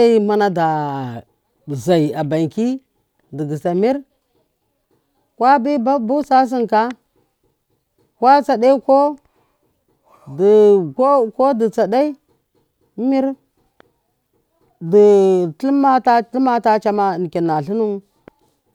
manada zai abanki digisa mir babi busa simka kwa tsade ko du ko du tsade mir du lumma ta tsama a nikir natli nu